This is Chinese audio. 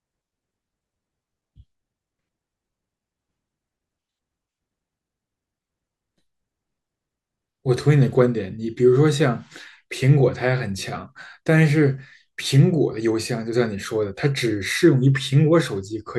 我同意你的观点，你比如说像苹果，它也很强，但是苹果的邮箱就像你说的，它只适用于苹果手机可